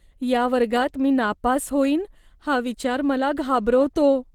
या वर्गात मी नापास होईन हा विचार मला घाबरवतो.